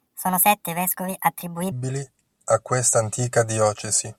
Sono sette i vescovi attribuibili a questa antica diocesi.